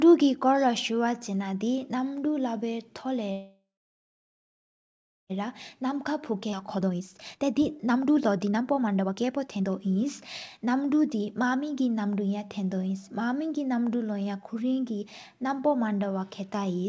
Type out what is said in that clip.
ནམ་དུ་གི་སྐོར་ལོ་སུ་བ་ཆེ་ན་དེ། དེ་ནམ་དུ་ལ་བའི་ཐོག་སྦལ་ར་ནམ་ཁ་ཕུ་ཀེན། དུ་ཆིག་ལོ་ཁོ་དོ་ཨིནས། ཏེ་དེ་ནམ་དུ་ལོ་རྣམ་པོ་མན་དོ་བོ། ཀ་པོ་ཐན་དོ་ཨིནས་ནམ་དེོ་དེ། མཀ་མེ་གི་ནམ་དུ་ཡ་ཐེན་དོ་ཨིནས། མཀ་མེ་གི་ནམ་དུ་ལོ་ཡ་ཀུ་རིན་གི། རྣམ་པོ་མན་དོ་བོ་ཁའི་ཧེ།